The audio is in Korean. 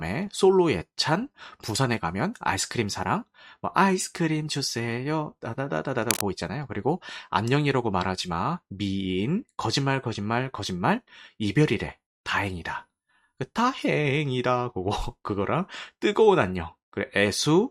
밤에, 솔로 예찬, 부산에 가면 아이스크림 사랑, 뭐 아이스크림 주세요, 다다다다다다 고 있잖아요. 그리고 안녕이라고 말하지 마, 미인, 거짓말 거짓말 거짓말, 이별이래, 다행이다. 그 다행이다 그거 그거랑 뜨거운 안녕, 그래 애수,